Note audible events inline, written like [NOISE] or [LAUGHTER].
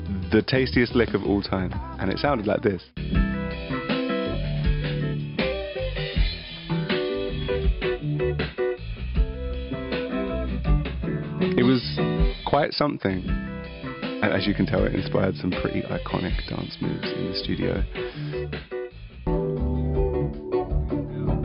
the tastiest lick of all time. And it sounded like this. It was quite something. And as you can tell, it inspired some pretty iconic dance moves in the studio. [LAUGHS]